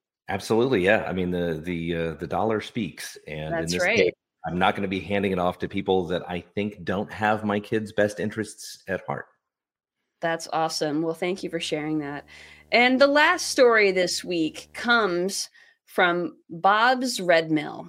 Absolutely, yeah. I mean the the uh, the dollar speaks, and that's right. Case, I'm not going to be handing it off to people that I think don't have my kids' best interests at heart. That's awesome. Well, thank you for sharing that. And the last story this week comes from Bob's Red Mill